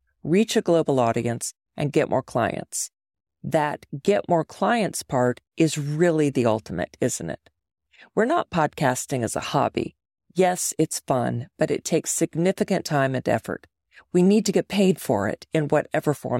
reach a global audience, and get more clients. That get more clients part is really the ultimate, isn't it? We're not podcasting as a hobby. Yes, it's fun, but it takes significant time and effort. We need to get paid for it in whatever form